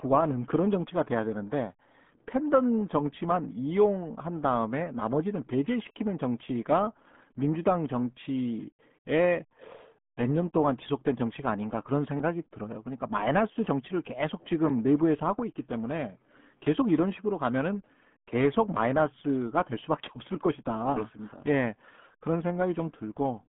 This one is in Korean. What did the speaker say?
구하는 그런 정치가 돼야 되는데 팬덤 정치만 이용한 다음에 나머지는 배제시키는 정치가 민주당 정치 에 몇년 동안 지속된 정치가 아닌가 그런 생각이 들어요. 그러니까 마이너스 정치를 계속 지금 내부에서 하고 있기 때문에 계속 이런 식으로 가면은 계속 마이너스가 될 수밖에 없을 것이다. 그렇습니다. 예. 그런 생각이 좀 들고